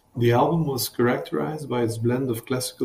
The album was characterized by its blend of classical